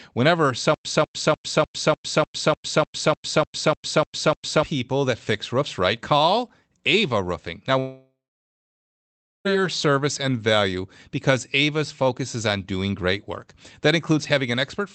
whenever someone people that fix roofs right. Call Ava Roofing. Now, superior service and value because Ava's focus is on doing great work. That includes having an expert